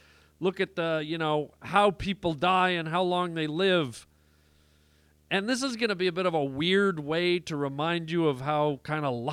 look at the you know how people die and how long they live and this is going to be a bit of a weird way to remind you of how kind of